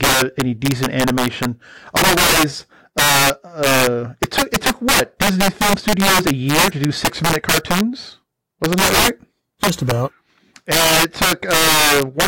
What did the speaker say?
give any decent animation. Otherwise, uh, uh, it took it took what Disney Film Studios a year to do six minute cartoons, wasn't that right? About, just about. And it took uh Warner